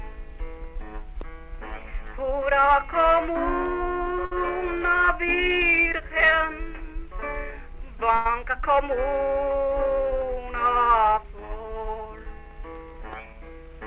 pura como una vida. bianca come una flor.